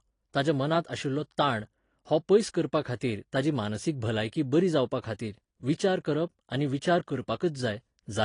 ताच्या मनांत आशिल्लो ताण, हो पयस करपाखातीर, ताची मानसीक भलायकी बरी जावपाखातीर, विचार करप आनी विचार करपाकच जाय,